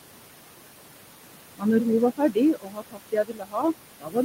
Men når hun var ferdig og hadde tatt det hun ville ha, da var